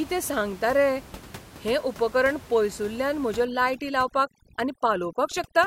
कितें सांगता रे! हें उपकरण पयसुल्ल्यान म्हज्यो लायटी लावपाक आनी पालोवपाक शकता?